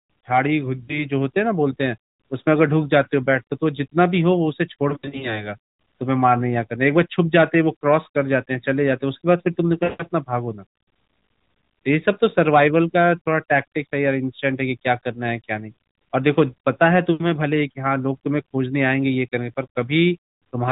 झाड़ी गुज्जी जो होते हैं ना बोलते हैं उसमें अगर ढुक जाते हो बैठते हो तो जितना भी हो वो उसे छोड़ के नहीं आएगा तुम्हें मारने या करने एक बार छुप जाते हैं वो क्रॉस कर जाते हैं चले जाते हैं उसके बाद फिर तुम निकल अपना भागो ना ये सब तो सर्वाइवल का थोड़ा टैक्टिक्स है यार इंस्टेंट है कि क्या करना है क्या नहीं और देखो पता है तुम्हें भले कि हाँ लोग तुम्हें खोजने आएंगे ये करने पर कभी तुम्हारा